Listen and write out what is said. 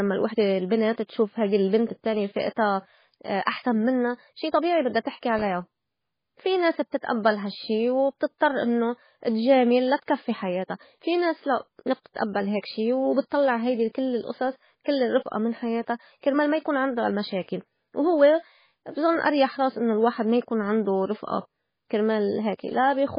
لمّا الوحدة البنت تشوف هيدي البنت التّانيه رفِئتا أحسن منّا شي طبيعي بدّا تحكي عليا. في ناس بتتئبّل هاشّي وبتضطر إنّو تجامل لا تكفّي حياتا، في ناس لأ ما بتتئبّل هيك شي وبتطلّع هيدي كل الأصص كل الرّفقة من حياتا كرمال ما يكون عندا مشاكل. وهوّ بظُن أريح راس إنّو الواحد ما يكون عندوا رفئه كرمال هيك لا بي